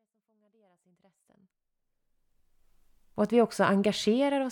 är som fångar deras intressen. Och att vi också engagerar oss